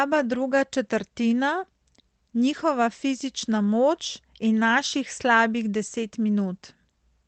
druga četrtina, njihova fizična moč in naših slabih deset minut.